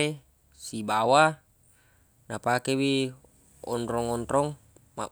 sibawa napake wi onrong-onrong